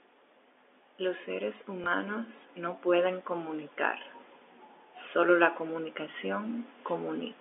Los seres humanos no pueden comunicar, ""solo la comunicación comunica"".